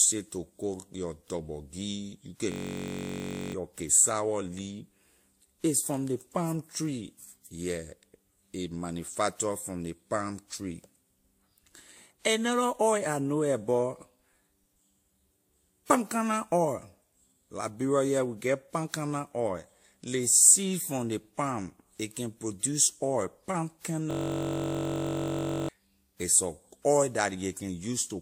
it to cook your torborgee you can your cassawor lee it’s from ley palm tree yeah a manufacture from ley palm tree another oil I know abor palm kernel oil liberia here we get palm kernel oil ley seed from ley palm a can produce oil palm kernel it’s sor oil that ley can use to